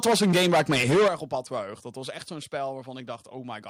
was een game waar ik me heel erg op had verheugd. Dat was echt zo'n spel waarvan ik dacht: oh my